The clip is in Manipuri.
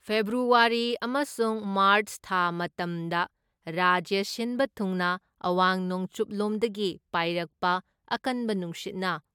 ꯐꯦꯕ꯭ꯔꯨꯋꯥꯔꯤ ꯑꯃꯁꯨꯡ ꯃꯥꯔ꯭ꯆ ꯊꯥ ꯃꯇꯝꯗ ꯔꯥꯖ꯭ꯌ ꯁꯤꯟꯕ ꯊꯨꯡꯅ ꯑꯋꯥꯡ ꯅꯣꯡꯆꯨꯞꯂꯣꯝꯗꯒꯤ ꯄꯥꯏꯔꯛꯄ ꯑꯀꯟꯕ ꯅꯨꯡꯁꯤꯠꯅ